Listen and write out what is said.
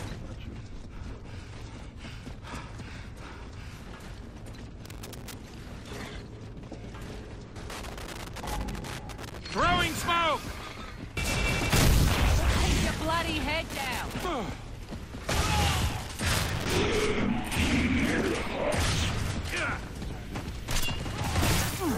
smoke! Keep your bloody head down!